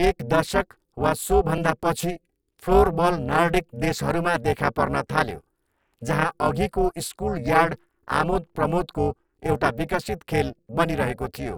एक दशक वा सोभन्दा पछि फ्लोरबल नर्डिक देशहरूमा देखा पर्न थाल्यो जहाँ अघिको स्कुलयार्ड आमोदप्रमोदको एउटा विकसित खेल बनिरहेको थियो।